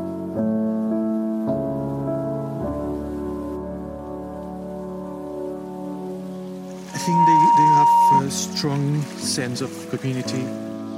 I think they, they have a strong sense of community.